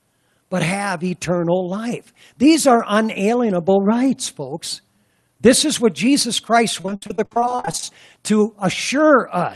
but have eternal life. These are unalienable rights, folks. This is what Jesus Christ went to the cross to assure us